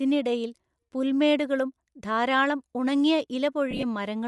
ഇതിന് ഇടയിൽ പുൽമേടുകളും ധാരാളം ഉണങ്ങിയ ഇലപൊഴിയും മരങ്ങളും